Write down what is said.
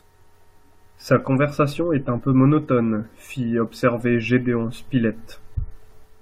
Sa conversation est un peu monotone, fit observer Gédéon Spilett